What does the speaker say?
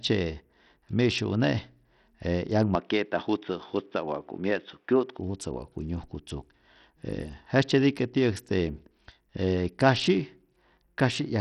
jejtzye mi'syu une' e 'yanhmakye'ta jutzä jutzta'p wa'ku mye'tzu kyu'tku', jutzä wa'ku nyujku tzuk, je jejtzyetike ti'yäk este e kasyi', kasyi'